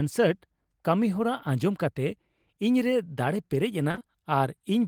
concert ᱠᱟᱹᱢᱤᱦᱚᱨᱟ ᱟᱧᱡᱚᱢ ᱠᱟᱛᱮ ᱤᱧᱨᱮ ᱫᱟᱲᱮ ᱯᱮᱨᱮᱡ ᱮᱱᱟ ᱟᱨ ᱤᱧᱵᱷᱩᱨ